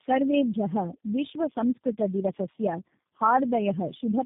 ಸರ್ವೇಭ್ಯಃ ವಿಶ್ವ ಸಂಸ್ಕೃತ ದಿವಸಸ್ಯ ಹಾರ್ದಯಃ